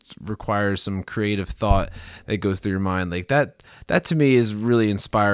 requires some creative thought that goes through your mind. Like that, that to me is really inspiring